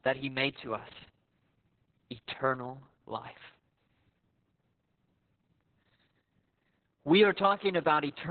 that he made to us eternal life. We are talking about eternal